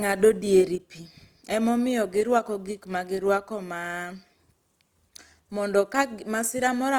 ging'ado dier pii. Emomiyo girwako gik ma girwako ma mondo ka masira